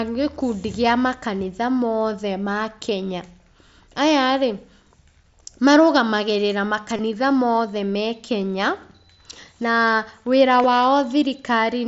gĩkundi gĩa makanitha mothe makenya. Aya-rĩ, marũmagĩrĩra makanitha mothe ma kenya, na wĩra wao thirikari-inĩ